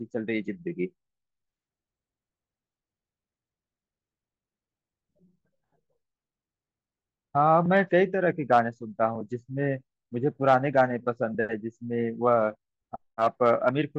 चल रही है जिंदगी हाँ मैं कई तरह के गाने सुनता हूँ जिसमें मुझे पुराने गाने पसंद है जिसमें वह आप अमीर